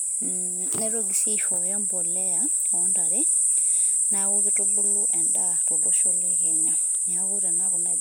mm naitoki si aishoyo emboleya ontare na kitukulu endaa tolosho lekenya niaku tenaku naji